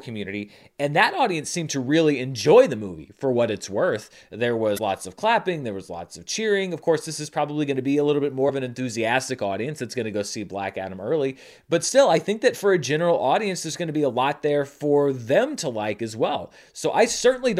community. And that audience seemed to really enjoy the movie for what it's worth. There was was lots of clapping, there was lots of cheering. Of course, this is probably going to be a little bit more of an enthusiastic audience that's going to go see Black Adam early. But still, I think that for a general audience, there's going to be a lot there for them to like as well. So I certainly